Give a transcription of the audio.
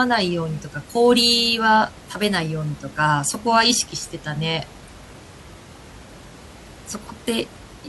ないようにとか、氷は食べないようにとか、そこは意識してたね。そこって、い